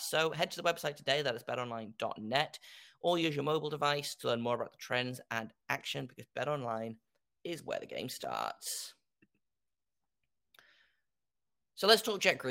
So head to the website today, that is betonline.net, or use your mobile device to learn more about the trends and action because betonline is where the game starts. So let's talk Jet